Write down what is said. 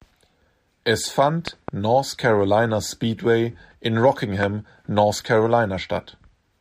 Es fand North Carolina Speedway in Rockingham, North Carolina statt.